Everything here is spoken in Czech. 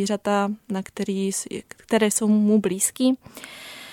zvířata, na který, které jsou mu blízký.